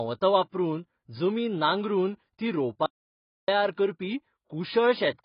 आवतां वापरून जमीन नांगरून ती रोंवपाखातीर तयार करपी कुशळ शेताकामती